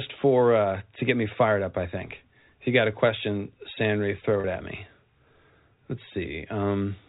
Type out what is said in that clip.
for uh, to get me fired up. I think if you got a question, Sandry, throw it at me. Let's see. Um,